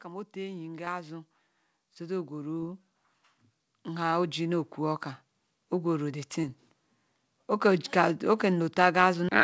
otu eyi gah azu zezo gwere nha oji noh okwu okah ogwebulu tee thing oke ji oke kne naga azu